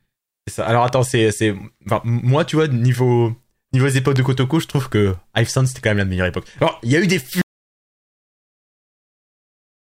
Ça. Alors attends, c'est. moi, tu vois, niveau. Niveau des époques de Kotoko, je trouve que Hive Sound c'était quand même la meilleure époque. Alors, il y a eu des fulgurances